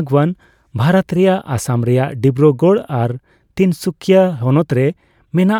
ᱵᱟᱜᱣᱟᱱ ᱵᱷᱟᱨᱚᱛ ᱨᱮᱭᱟᱜ ᱚᱥᱚᱢ ᱨᱮᱭᱟᱜ ᱰᱤᱵᱨᱩᱜᱚᱲ ᱟᱨ ᱛᱤᱱᱥᱩᱠᱤᱭᱟ ᱦᱚᱱᱚᱛ ᱨᱮ ᱢᱮᱱᱟᱜ